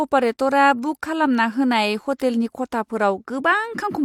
अपारेटरा book खालामना होनाय ह'टेलनि खथाफोराव गोबां